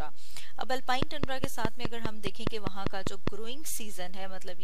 अब alpine tundra के साथ में अगर हम देखें कि वहाँ का जो ग्रोइंग सीज़न है मतलब